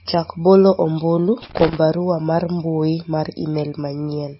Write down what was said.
chak bolo ombulu kuom barua mar mbui mar email mayien